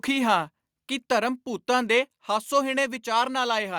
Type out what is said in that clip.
ਦੁਖੀ ਹਾਂ ਕਿ ਧਰਮ ਭੂਤਾਂ ਦੇ ਹਾਸੋਹੀਣੇ ਵਿਚਾਰ ਨਾਲ ਆਏ